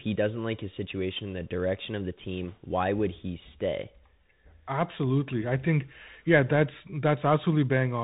he doesn't like his situation, the direction of the team, why would he stay? Absolutely, I think, yeah, that's that's absolutely bang